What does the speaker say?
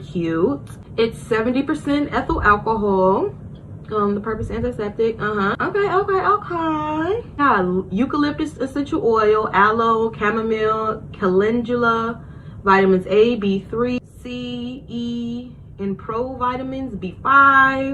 cute. It's 70% ethyl alcohol. Um, the purpose antiseptic. Uh-huh. Okay, okay, okay. Yeah, eucalyptus essential oil, aloe, chamomile, calendula, vitamins A, B3, C, E, and provitamins, B5,